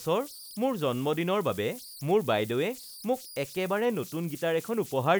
বছৰ মোৰ জন্মদিনৰ বাবে মোৰ বাইদেউৱে মোক একেবাৰে নতুন গীটাৰ এখন উপহাৰ